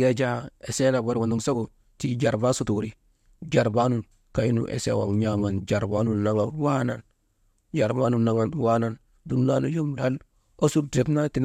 yak jaa esee nak wondoŋsogu tii jarbaa suti wuri, jarbaa nun kaynu esee waŋgu n̰aaman jarbaa nu naŋan waanan «hesitation» dumnaanu yom lal osur drep naa tindaa